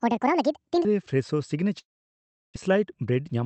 order ᱠᱚᱨᱟᱣ ᱞᱟᱹᱜᱤᱫ ᱛᱤᱱᱨᱮ ᱯᱷᱨᱮᱥᱳ ᱥᱤᱜᱱᱮᱪᱟᱨ ᱥᱞᱟᱭᱤᱥᱰ ᱵᱨᱮᱰ